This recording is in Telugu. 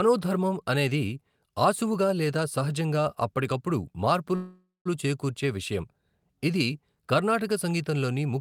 మనోధర్మం అనేది ఆశువుగా లేదా సహజంగా అప్పటికప్పుడు మార్పులు చేకూర్చే విషయం, ఇది కర్ణాటక సంగీతంలోని